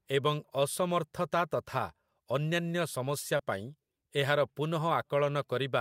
ଏବଂ ଅସମର୍ଥତା ତଥା ଅନ୍ୟାନ୍ୟ ସମସ୍ୟା ପାଇଁ ଏହାର ପୁନଃଆକଳନ କରିବା